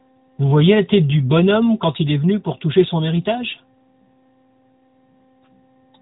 Vous voyez la tête du bonhomme quand il est venu pour toucher son héritage !